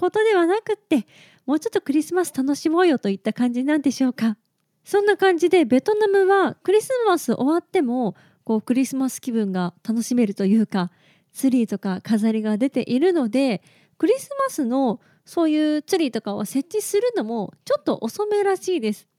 ことではなくってもうちょっとクリスマス楽しもうよといった感じなんでしょうかそんな感じでベトナムはクリスマス終わってもこうクリスマス気分が楽しめるというかツリーとか飾りが出ているのでクリスマスのそういうツリーとかを設置するのもちょっと遅めらしいです。